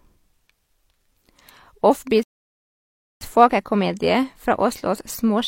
Off-beat folkekomedie fra Oslos småshabby